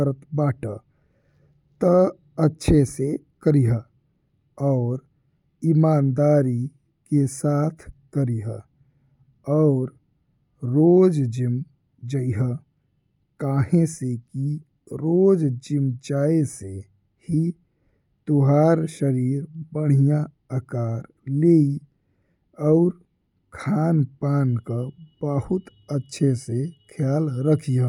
करात बा ता अच्छा से करिह और इमानदारी के साथ करिह और रोज जिम जा काहे से कि रोज जिम जाए से ही तोहार शरीर बढ़िया आकार लेई। और खान पान का बहुत अच्छा से ख्याल रखिह।